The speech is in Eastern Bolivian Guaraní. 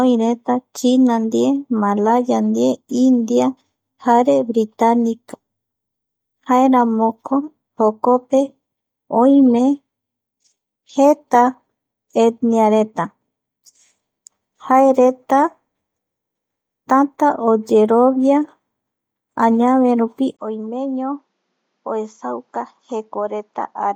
yoguinoireta China ndie, Malaya ndie, India jare Britanica, jaeramoko jokope oime, jeta etniareta, jaereta täta oyerovia añaverupi oimeño oesauka jekoreta